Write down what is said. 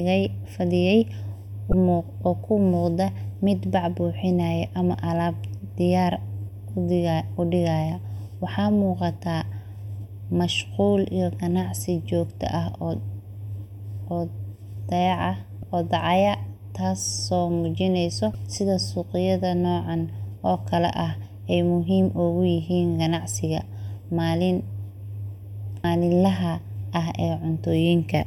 fadhiyey muuqdo mid baac buuxinayo ama alaab diyaar u dhigayo. Waxaana muuqda mashquul iyo ganacsi jooga ah oo dhacayo, taas oo muujinayso sida suuqyadan noocan oo kale ah ay muhiim ugu yihiin ganacsiga maalinlaha ee cuntooyinka.